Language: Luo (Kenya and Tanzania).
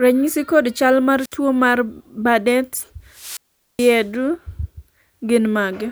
ranyisi kod chal mar tuo mar Bardet Biedl gin mage?